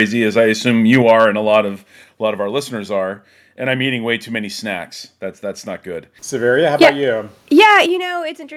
crazy, as I assume you are, and a lot of a lot of our listeners are. And I'm eating way too many snacks. That's that's not good. Severia, how yeah. about you? Yeah, you know, it's